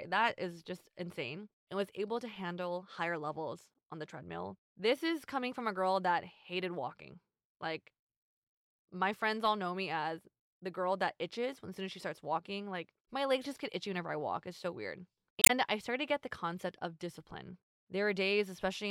that is just insane and was able to handle higher levels on the treadmill. This is coming from a girl that hated walking. Like, my friends all know me as the girl that itches when, as soon as she starts walking. Like, my legs just get itchy whenever I walk. It's so weird. And I started to get the concept of discipline. There were days, especially